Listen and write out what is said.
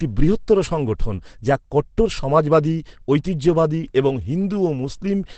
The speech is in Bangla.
বৃহত্তর সংগঠন, যা কট্টর সমাজবাদী, ঐতিহ্যবাদী, এবং হিন্দু ও মুসলিম